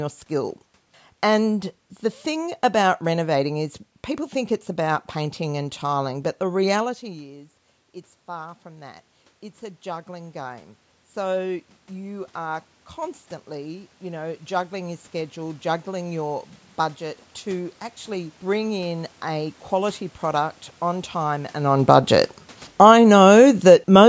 your skill. And the thing about renovating is people think it's about painting and tiling, but the reality is it's far from that. It's a juggling game. So you are constantly, you know, juggling your schedule, juggling your budget to actually bring in a quality product on time and on budget. I know that most